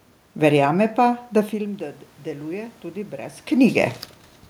Verjame pa, da film deluje tudi brez knjige.